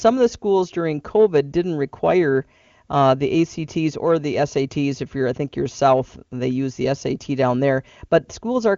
some of the schools during COVID didn't require uh, the ACTs or the SATs. If you're, I think you're south, they use the SAT down there. But schools are